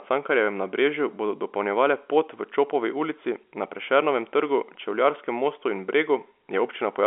Cankarjevem nabrežju bodo dopolnjevale pot v Čopovi ulici, na Prešernovem trgu, Čevljarskem mostu in Bregu, je občina